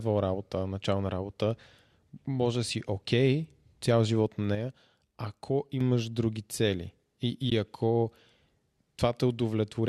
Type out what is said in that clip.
level работа, начална работа, може да си окей, okay, цял живот на нея, ако имаш други цели. И, и ако това те удовлетворява,